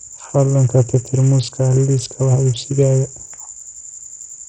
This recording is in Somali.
fadlan ka tirtir muuska liiska wax iibsigayga